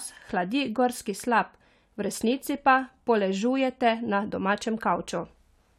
hladi gorski slap, v resnici pa poležujete na domačem kavču?